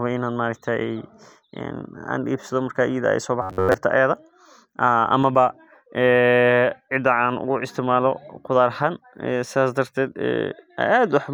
kudaraa